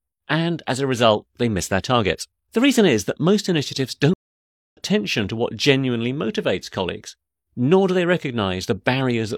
and as a result, they miss their targets. The reason is that most initiatives don't attention to what genuinely motivates colleagues, nor do they recognize the barriers that